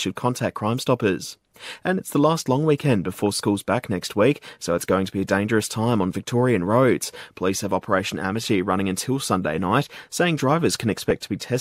should contact Crime Stoppers. And it's the last long weekend before school's back next week, so it's going to be a dangerous time on Victorian roads. Police have Operation Amity running until Sunday night, saying drivers can expect to be